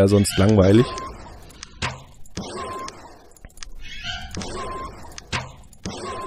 ja sonst langweilig.